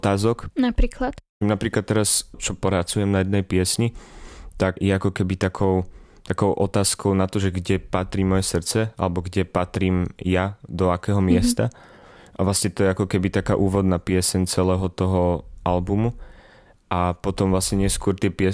otázok. Napríklad? Napríklad teraz, čo porácujem na jednej piesni, tak je ako keby takou takou otázkou na to, že kde patrí moje srdce, alebo kde patrím ja, do akého mhm. miesta. Mm-hmm a vlastne to je ako keby taká úvodná pieseň celého toho albumu. A potom vlastne neskôr tie piesne,